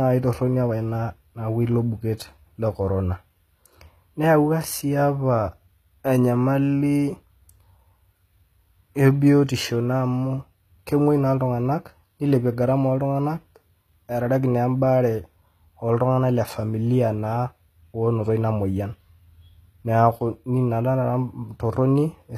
naa ae toroni apa ina nayawua ilo buket le corona. Neyawua sii apa enyamali ebiotisho amu kemwoi naa iltunganak nilepie garama oltunganak earareki naa embaare ooltunganak le familia naa onoto ina moyian. Niaku ina naa